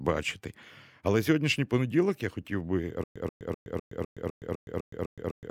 бачити. Але сьогоднішній понеділок я хотів би